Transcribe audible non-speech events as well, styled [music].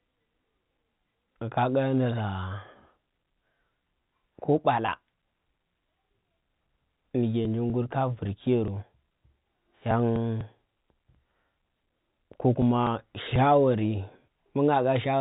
[noise] nga ka ƙanda zaa ko baala ndi ke jim ngur ka vur ki yoro yan ko kuma shawari mbu nga ƙa shawari